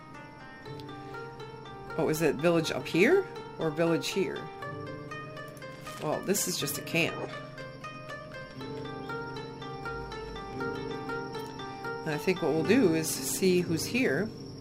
Oh, is it village up here? Or village here? Well, this is just a camp. And I think what we'll do is see who's here.